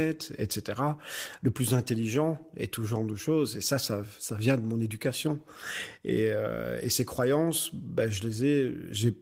honnête, etc., le plus intelligent et tout genre de choses. Et ça, ça, ça vient de mon éducation. Et, euh, et ces croyances, ben, je les ai, j'ai